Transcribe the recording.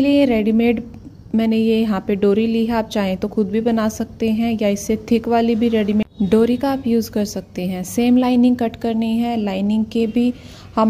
लिए रेडीमेड मैंने ये यहाँ पे डोरी ली है आप चाहें तो खुद भी बना सकते हैं या इससे थिक वाली भी रेडीमेड डोरी का आप यूज़ कर सकते हैं सेम लाइनिंग कट करनी है लाइनिंग के भी हम